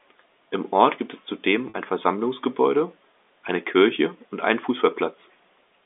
Im Ort gibt es zudem ein Versammlungsgebäude, eine Kirche und einen Fußballplatz.